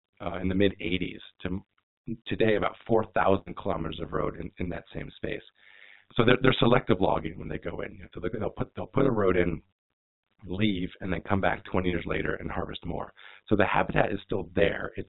uh, in the mid 80s to today about 4,000 kilometers of road in, in that same space. So they're, they're selective logging when they go in. You know, so they'll put they'll put a road in leave and then come back 20 years later and harvest more. So the habitat is still there.